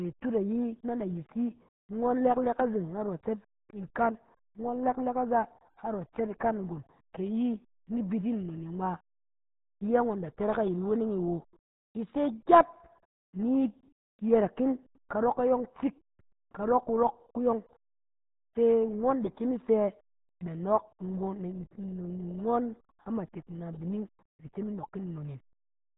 kɛ atut ayi na nayisi, ngɔn lɛllɛl azeng narɔ itsɛt ikan, ngɔn lɛllɛl aza narɔ itsɛt ikan nggon, kɛ ayi ni bit yin nnon e ngma, iyɛ ngɔn da tɛrɛk ayɛt iweneng e wo. I se gyat ni i yɛrɛk yin karɔ kayɔng tsik, karɔ kurɔk kuyɔng, fɛ ngɔn da kyem i sɛ da nɔɔk nggon- in nnon ngnɔn amatek na bining, da kyem i nɔɔk yin nnon 'in,